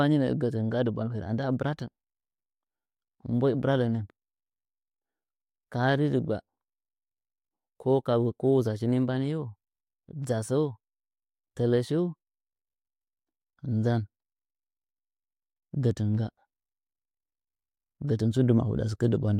mbani ɚɚ gɚtɨn gaa dɨ bwandɨvɚ hiɗɚ andaa bɨratɨn mboi bɨra lɚnɚn ka ba ri dɨggba koka ko uzachi ni mbaniyu dza sɚu tɨlɚ shiu nza gɚtɨn ngga gɚtin tsu dɨ mahuɗa sɨkɚ dt bwandɨvɚ